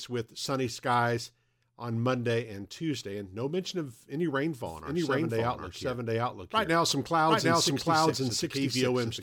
with sunny skies on Monday and Tuesday, and no mention of any rainfall in our seven day outlook here. Right now, some clouds and 66 at the KVOM